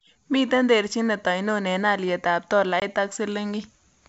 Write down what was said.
Miten terchinet ainon eng' alyetap tolait ak silingiit